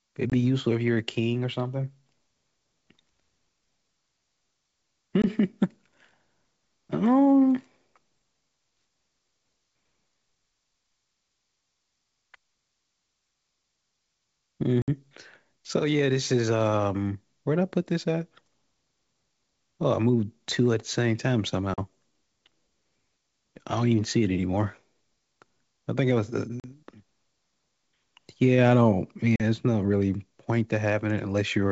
It'd be useful if you're a king or something. Um, hmm So yeah, this is, um, where'd I put this at? Oh, I moved two at the same time somehow. I don't even see it anymore. I think it was, uh, yeah, I don't, yeah, it's not really point to having it unless you're